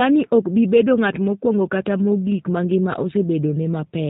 ok bi bedo ng'at mokwongo kata mogik ma ngima osebedone mapek